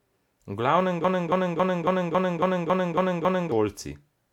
V glavnem sošolci.